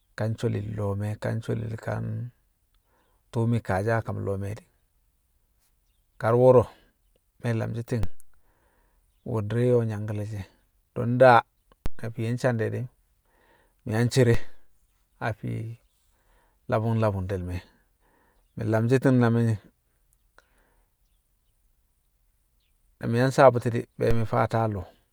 ka nsholil lo̱o̱ me̱ ka sholil ka ntṵṵ mi̱ kaashi̱ a kam lo̱o̱ me̱ di̱, kar wo̱ro̱ me̱ lamshi̱ ti̱ng wṵndi̱re̱ yo̱o̱ yangkale̱l she̱ don daa na fiye nsan de̱ di̱ mi̱ yang cere a fii labu̱ng labu̱ng de̱ le̱ me̱. Mi̱ nlamshi̱ ti̱ng na mi̱, na mi̱ yang saabṵti̱ di̱, be̱e̱ mi̱ faa ta lo̱o̱,